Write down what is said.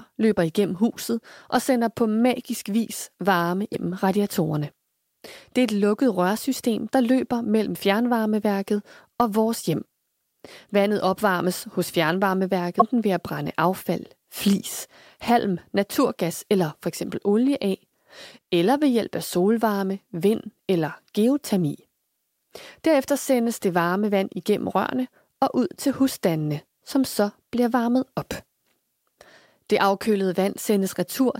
løber igennem huset og sender på magisk vis varme igennem radiatorerne. Det er et lukket rørsystem, der løber mellem fjernvarmeværket og vores hjem. Vandet opvarmes hos fjernvarmeværket enten ved at brænde affald, flis, halm, naturgas eller for eksempel olie af, eller ved hjælp af solvarme, vind eller geotermi. Derefter sendes det varme vand igennem rørene og ud til husstandene, som så bliver varmet op. Det afkølede vand sendes retur